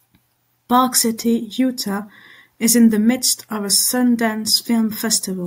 Park City, Utah is in the midst of the Sundance Film Festival.